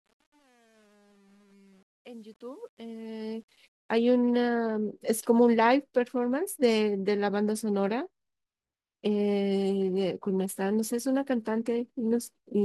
Hay una mm, en YouTube, eh, hay una, es como un live performance de, de la banda sonora eh, con esta, no sé, es una cantante, no, s- no